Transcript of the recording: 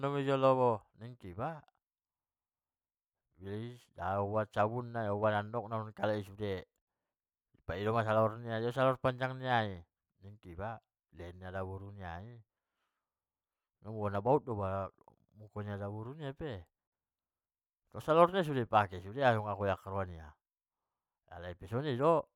mijolo niba, naioban sabun na nai oban andok na sian kalai sude, naioban ia saluar nia, dia jo saluar mijo niba lehen adaboru niai, adong nabau do muko ni daboru nai, ukke saluar nilakali niai i pake sude dia ma nagoyak roa niai, halai pe soni do,